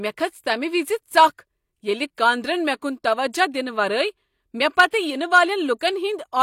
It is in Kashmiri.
مےٚ کھٔژ تمہ وز ژکھ ییٚلہ کاندرن مےٚ کُن توجہ دنہ ورٲے مےٚ پتہٕ ینہٕ والین لوکن ہنٛدۍ